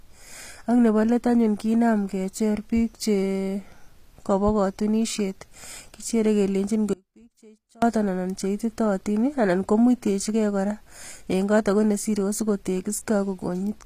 Ak Nebo let anyun kinaam kecher biik chekoboo kotunisiet kichere keleinyin chechoton anan cheititootin, anan komuitechi gee kora en kot ako nesire ko sikotekisgei ako konyitgei